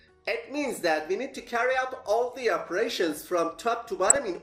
It means that we need to carry out all the operations from top to bottom in